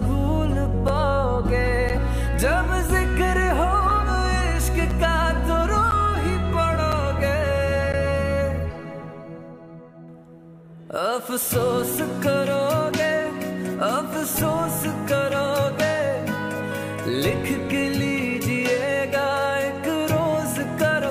भूल पाओगे जब जिक्र हो इश्क का तो रो ही पड़ोगे अफसोस करोगे अफसोस करोगे लिख के लीजिए